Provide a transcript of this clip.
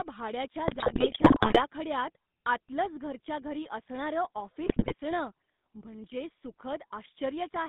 भाड्याच्या जागेच्या आराखड्यात आतलंच घरच्या घरी असणारं ऑफिस दिसणं म्हणजे सुखद आश्चर्यच